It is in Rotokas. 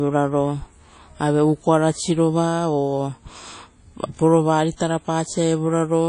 evoraro ave ukoara sirova o poroman vate tarapasa evo raro,